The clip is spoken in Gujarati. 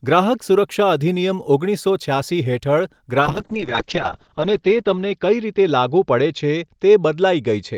ગ્રાહક સુરક્ષા અધિનિયમ ઓગણીસો છ્યાસી હેઠળ ગ્રાહકની વ્યાખ્યા અને તે તમને કઈ રીતે લાગુ પડે છે તે બદલાઈ ગઈ છે.